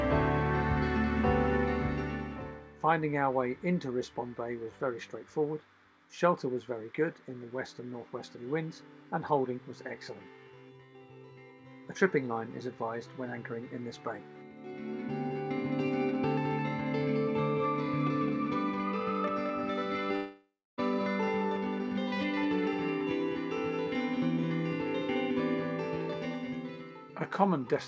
Finding our way into Rispond Bay was very straightforward, shelter was very good in the west and northwesterly winds, and holding was excellent. A tripping line is advised when anchoring in this bay. common